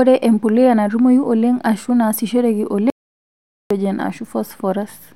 ore empuliya natumoyu oleng Ashu naasishoreki oleng nitrogen Ashu phosphorus